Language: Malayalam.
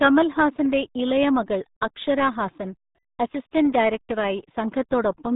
കമൽ ഹാസൻ്റെ ഇളയ മകൾ അക്ഷര ഹാസൻ അസിസ്റ്റന്റ് ഡയറക്ടറായി സംഘത്തോടൊപ്പം